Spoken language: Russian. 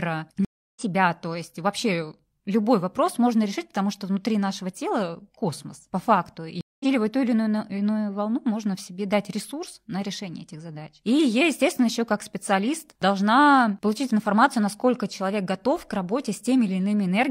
себя, то есть вообще любой вопрос можно решить, потому что внутри нашего тела космос, по факту. И усиливать ту или иную, иную волну можно в себе дать ресурс на решение этих задач. И я, естественно, еще как специалист должна получить информацию, насколько человек готов к работе с теми или иными энергиями,